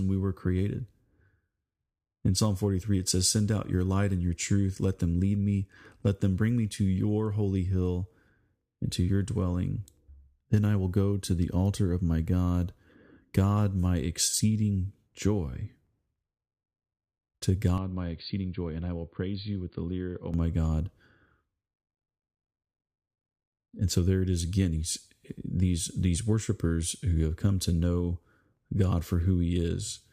we were created. In Psalm 43, it says, Send out your light and your truth. Let them lead me. Let them bring me to your holy hill and to your dwelling. Then I will go to the altar of my God, God, my exceeding joy to God my exceeding joy, and I will praise you with the lyre, O my God. And so there it is again. He's, these these worshipers who have come to know God for who He is